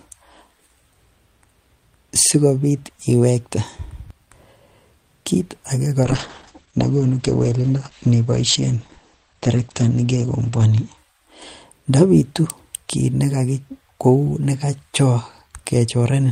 sikobit iwekte, kiit akee nekonu kewelindo ndiboishen terekta nekekombwan ndobitun kouu kiit nekakichorenin